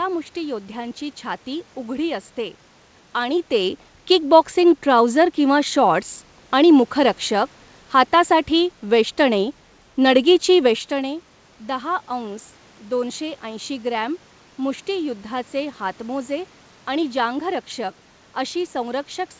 लत्तामुष्टीयोद्ध्यांची छाती उघडी असते आणि ते किकबॉक्सिंग ट्राऊझर किंवा शॉर्ट्स आणि मुखरक्षक, हातासाठी वेष्टणे, नडगीची वेष्टणे, दहा औंस दोनशे ऐंशी ग्रॅम मुष्टीयुद्धाचे हातमोजे आणि जांघरक्षक अशी संरक्षक